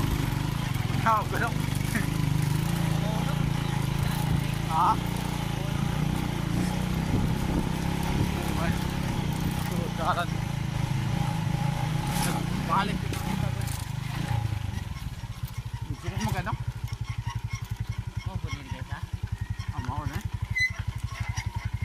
sao được không ờ, đó Hãy subscribe cho kênh Ghiền Mì Gõ Để không bỏ